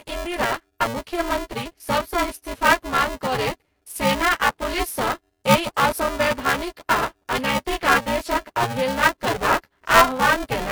इन्दिरा आ मुख्यमन्त्री सबसँ इस्तीफाक माङ्ग करैत सेना आ पुलिस सँ एहि असंवैधानिक आ अनैतिक आदेशक अवहेलना करबाक आह्वान